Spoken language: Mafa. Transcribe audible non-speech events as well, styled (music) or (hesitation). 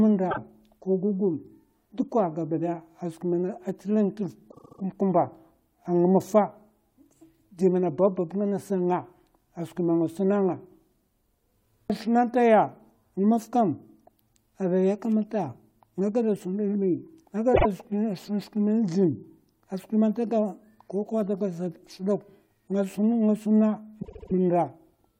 mnda, ko gugum duka gabadaya a skwi man tilng tv kumb'kumba a ng'mafa. di mana ba babb ngasa ng ma, a skwi ma nga suna nga. è suna taya. Yi mas kam arai ya kamata nga gada sun nan bi nga gada sun skwi man zlin, a skwi man ta gad ko kuwa (hesitation) nga suna m'nda,